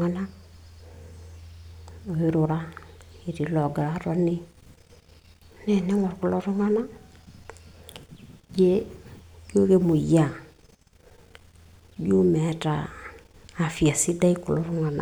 iltung'anak oirura etii loogira atoni naa ening'orr kulo tung'anak njiom kemoyiaa njo meeta afya sidai kulo tung'anak